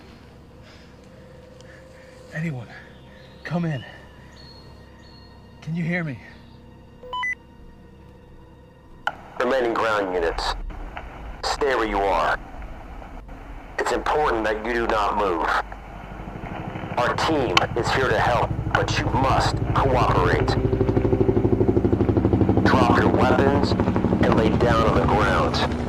Anyone, come in. Can you hear me? landing ground units. Stay where you are. It's important that you do not move. Our team is here to help, but you must cooperate. Drop your weapons and lay down on the ground.